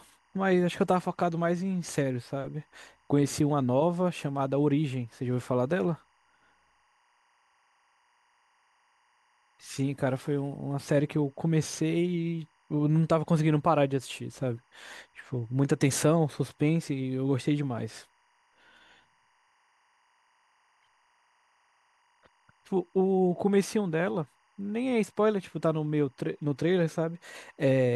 mas acho que eu tava focado mais em séries, sabe? Conheci uma nova chamada Origem, você já ouviu falar dela? Sim, cara, foi um- uma série que eu comecei e eu não tava conseguindo parar de assistir, sabe? Tipo, muita tensão, suspense e eu gostei demais. Tipo, o comecinho dela, nem é spoiler, tipo, tá no meu tra- no trailer, sabe? É,